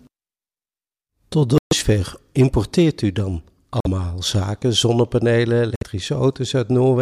Tot dusver importeert u dan allemaal zaken, zonnepanelen, elektrische auto's uit